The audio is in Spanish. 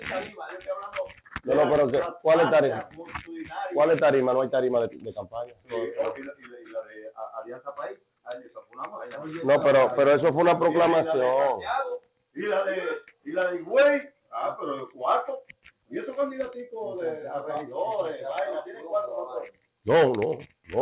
tarima, yo estoy hablando. No, ¿cuál es tarima? ¿Cuál es tarima? No hay tarima de, campaña. y, la, de Alianza País, No, pero, pero eso fue una proclamación. Y la de, y la de Higüey, ah, pero el cuarto. Y estos candidaticos de alrededores ay, vaina, tienen cuatro. No, no,